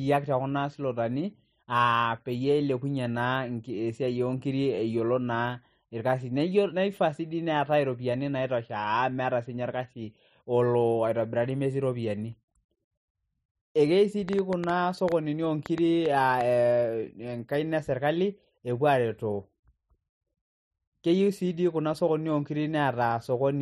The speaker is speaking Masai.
qriya peilepunye esiai onkirik eyiolo naa orkasi nifaa si peeta ropiyani naitosha amu meeta orkasi olo aitobirari na keyieu si enkaina eserkali epuo aretoo keyieu si kuna sokonini onkirik neeta.